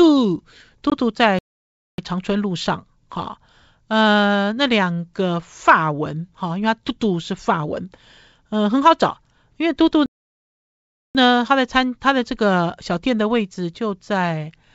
嘟，嘟嘟在长春路上，哈，呃，那两个法文，哈，因为它嘟嘟是法文，嗯，很好找。”因为嘟嘟呢，他的餐他的这个小店的位置就在